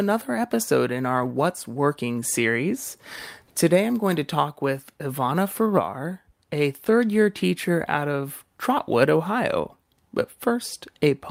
another episode in our What's Working series. Today I'm going to talk with Ivana Farrar, a third year teacher out of Trotwood, Ohio. But first, a